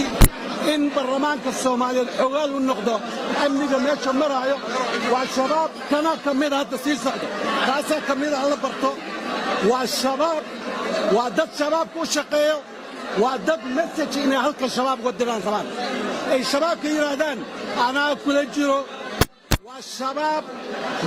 baarlamaanka soomaaliyeed xogaal u noqdo amniga meesha maraayo waa shabaab kanaa ka mida ah hadda sii socda taasaa ka mida alla ah barto waa shabaab waa dad shabaabka u shaqeeyo waa dad mesej inay halka shabaab uga diraan rabaan ay shabaabka yidhaahdaan anaa kula jiro waa shabaab